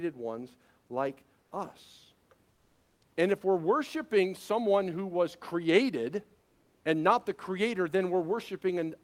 ones like us. And if we're worshiping someone who was created and not the creator, then we're worshiping an,